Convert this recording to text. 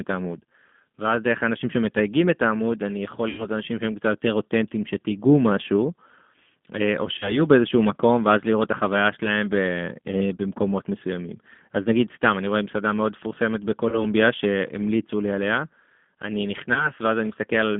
את העמוד. ואז דרך האנשים שמתייגים את העמוד, אני יכול אנשים שהם קצת יותר אותנטיים שתיגעו משהו, אה, או באיזשהו מקום, ואז לראות את החוויה שלהם אה, במקומות מסוימים. אז נגיד סתם, אני רואה מסעדה מאוד מפורסמת בקולומביה שהמליצו לי עליה, אני נכנס, ואז אני מסתכל על